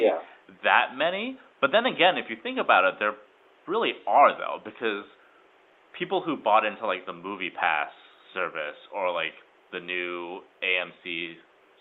yeah. that many. But then again, if you think about it, there really are though, because people who bought into like the MoviePass service or like the new AMC